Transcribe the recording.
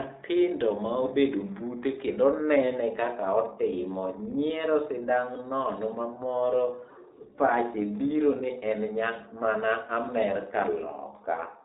matindo maobedo bute kendo nene kaka otimo nyiero sidang' nono ma moro pache birone en mana Amerka loka.